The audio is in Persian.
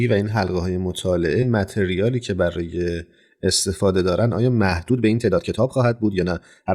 و این حلقه های مطالعه متریالی که برای استفاده دارن آیا محدود به این تعداد کتاب خواهد بود یا نه هر